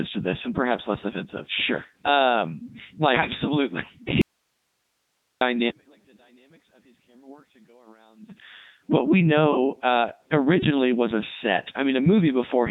to this, and perhaps less offensive. Sure. Um, like absolutely, his dynamic, like the dynamics of his camera work to go around what we know uh, originally was a set. I mean, a movie beforehand,